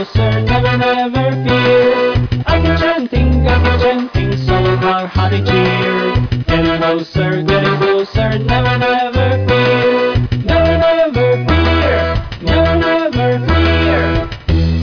closer, never, never fear. I can chanting, I can chanting, so hard, how to cheer. Getting closer, getting closer, never, never fear.